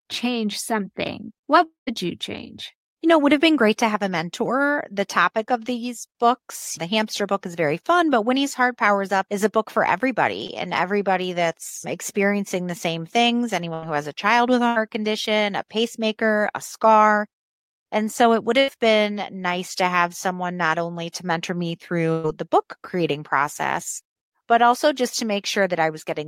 change something, what would you change? You know, would have been great to have a mentor. The topic of these books, the hamster book is very fun, but Winnie's Heart Powers Up is a book for everybody and everybody that's experiencing the same things anyone who has a child with a heart condition, a pacemaker, a scar, and so it would have been nice to have someone not only to mentor me through the book creating process, but also just to make sure that I was getting